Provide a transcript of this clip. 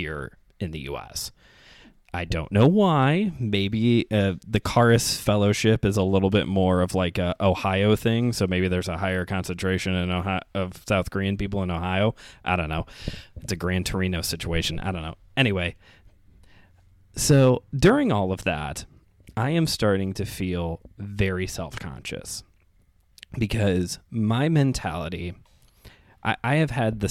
here in the U.S. I don't know why. Maybe uh, the Charis Fellowship is a little bit more of like a Ohio thing, so maybe there's a higher concentration in Ohio- of South Korean people in Ohio. I don't know. It's a Gran Torino situation. I don't know. Anyway, so during all of that, I am starting to feel very self-conscious because my mentality I, I, have had the